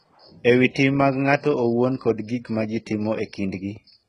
E wi tim mag ng�ato owuon kod gik ma ji timo e kindgi.